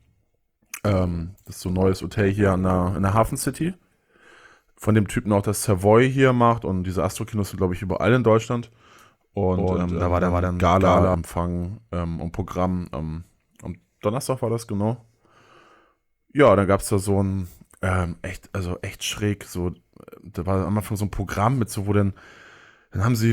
Ähm, das ist so ein neues Hotel hier in der, in der Hafen City. Von dem Typen auch das Savoy hier macht und diese Astro-Kinos sind, glaube ich, überall in Deutschland. Und ähm, da war dann Gala-Empfang ähm, und Programm. am Donnerstag war das genau. Ja, dann gab es da so ein ähm, echt, also echt schräg, so da war am Anfang so ein Programm mit so, wo dann, dann haben sie